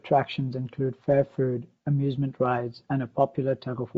attractions include fair food, amusement rides, and a popular tug-of-war.